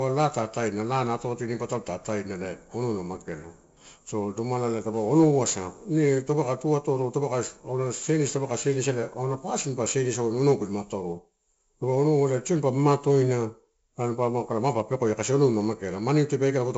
ela laata ataena. Laa ela ini atoato ta ataena ela onouna na mageala. So domala dupau onou asa taupe kai tu. Atoro taupe auna senisi taupaka senisia ela auna pasin pa senisia wain auna onou pe atoro. Dapaua onou tioni pa mamatoaina mapa pekioa kasi